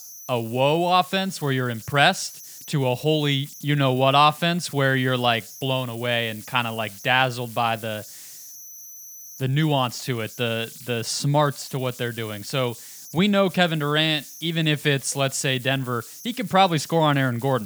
a whoa offense where you're impressed to a holy you know what offense where you're like blown away and kind of like dazzled by the the nuance to it, the the smarts to what they're doing. So we know Kevin Durant, even if it's let's say Denver, he could probably score on Aaron Gordon.